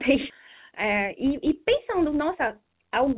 É, e, e pensando, nossa, alguém